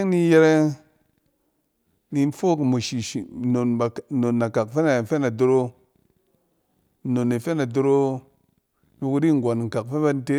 tɛn ni nyɛrɛ ni in fok amushish nnon bak-nnon nakak fɛ na doro. Nnon e fɛ na doro ni kuri nggↄn nkak fɛ ba